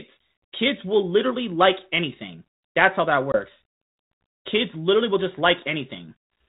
Kids will literally like anything. That's how that works. Kids literally will just like anything.